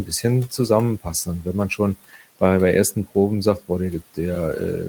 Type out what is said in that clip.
ein bisschen zusammenpassen. Und wenn man schon bei, bei ersten Proben sagt, boah, der, der äh,